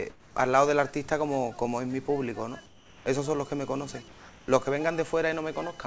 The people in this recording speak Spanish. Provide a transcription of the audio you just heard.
al lado del artista como, como es mi público, ¿no? Esos son los que me conocen. Los que vengan de fuera y no me conozcan,